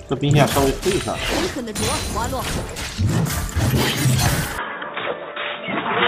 兵线稍微推一下。狠狠的啄，滑落。